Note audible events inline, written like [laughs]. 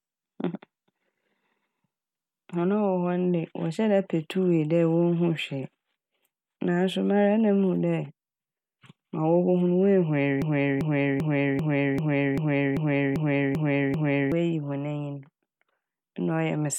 [laughs] Hɔn a wɔwɔ hɔ no de wɔhyɛɛ da petui dɛ wonnhuu hwee [noise] naaso mara nna muhu dɛ [noise] ma ɔwɔ mu no woehu ewie woeyi hɔn enyi n' nna ɔyɛ